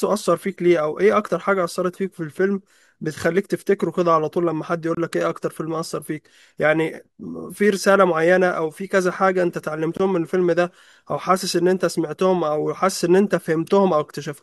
اثر فيك ليه او ايه اكتر حاجة اثرت فيك في الفيلم بتخليك تفتكره كده على طول لما حد يقول لك ايه اكتر فيلم اثر فيك يعني في رسالة معينة او في كذا حاجة انت اتعلمتهم من الفيلم ده او حاسس ان انت سمعتهم او حاسس ان انت فهمتهم او اكتشفتهم